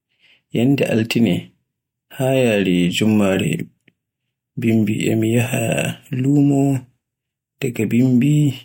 yannde altine haa yaari jummare bimbi mi yaha lumo, daga bimbi